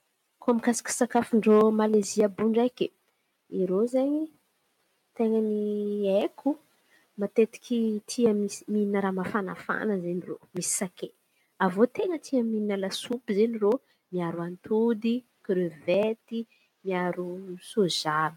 I koa mikasika sakafon-drô Malezia àby iô ndraiky. Irô izen̈y ten̈a ny aiko matetiky tia misy mihina raha mafanafana irô misy sakay. Avô tena tia mihina lasopy irô miaro antody, krevety, miaro sôza àby